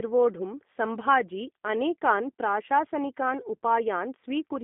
निर्वोढुं सम्भाजी अनेकान् प्राशासनिकान् उपायान् स्वीकुर्यात्